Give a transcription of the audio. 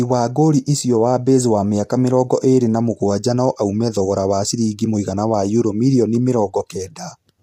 gori ũcio wa Baze wa mĩaka mĩrongo ĩrĩ na mũgwanja no aume thogora wa ciringi mũigana wa Euro mirioni mĩrongo kenda.